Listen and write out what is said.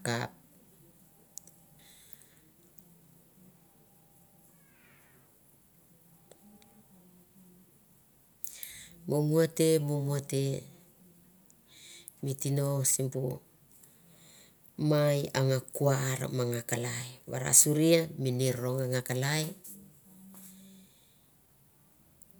kap mumute mumuatem mi tino sibu mai a nga kuar ma nga kalai varasuria mi ni rovong a nga kalai